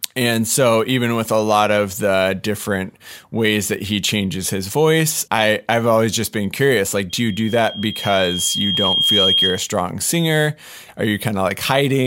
and so, even with a lot of the different ways that he changes his voice, I, I've always just been curious like, do you do that because you don't feel like you're a strong singer? Are you kind of like hiding?